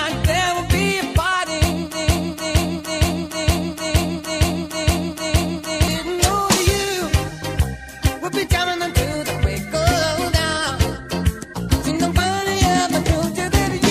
coming through